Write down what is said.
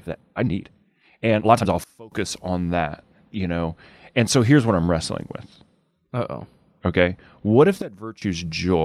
that I need. And a lot of times I'll focus on that, you know. And so here's what I'm wrestling with. Uh oh. Okay. What if that virtue's joy?